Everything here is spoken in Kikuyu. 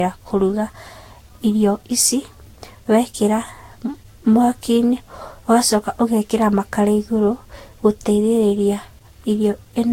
kũruga irio ici. Wĩkĩra mwakinĩ, ũgacoka ũgekĩra makara igũrũ gũteithĩrĩria irio ĩno